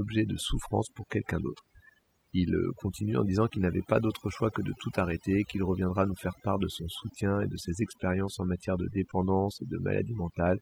objet de souffrance pour quelqu'un d'autre. Il euh, continue en disant qu'il n'avait pas d'autre choix que de tout arrêter, qu'il reviendra nous faire part de son soutien et de ses expériences en matière de dépendance et de maladie mentale,